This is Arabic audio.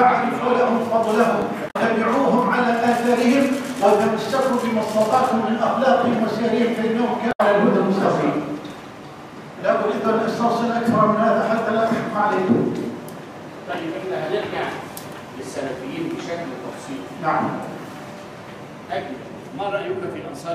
فاعرف لهم فضلهم واتبعوهم على اثرهم وتمسكوا بما استطعتم من اخلاقهم وسيرهم فانهم على الهدى المستقيم. لا اريد ان استرسل اكثر من هذا حتى لا احكم عليكم. طيب احنا هنرجع للسلفيين بشكل تفصيلي. نعم. أجل ما رايك في انصار